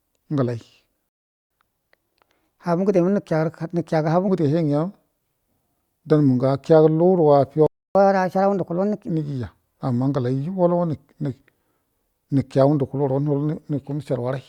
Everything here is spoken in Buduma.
ngəlai habu ngəde nga niki agə niki agə habu ngəde he, ngiya dangə akiyagrə lu də affiuwagərə achogərə ngudə kulu nikija amma ngəlai gwara ninki agərə ngudə kulu waro kakoi nishar warai